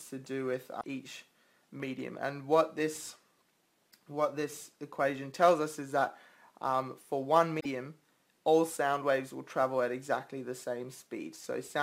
to do with each medium. And what this, what this equation tells us is that um, for one medium all sound waves will travel at exactly the same speed. So sound